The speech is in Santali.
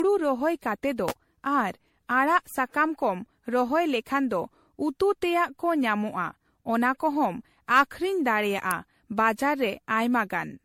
ᱦᱩᱲᱩ ᱨᱚᱦᱚᱭ ᱠᱟᱛᱮ ᱫᱚ ᱟᱨ ᱟᱲᱟᱜ ᱥᱟᱠᱟᱢ ᱠᱚᱢ ᱨᱚᱦᱚᱭ ᱞᱮᱠᱷᱟᱱ ᱫᱚ ᱩᱛᱩ ᱛᱮᱭᱟᱜ ᱠᱚ ᱧᱟᱢᱚᱜᱼᱟ ᱚᱱᱟ ᱠᱚᱦᱚᱸᱢ ᱟᱹᱠᱷᱨᱤᱧ ᱫᱟᱲᱮᱭᱟᱜᱼᱟ ᱵᱟᱡᱟᱨ ᱨᱮ ᱟᱭᱢᱟᱜᱟᱱ᱾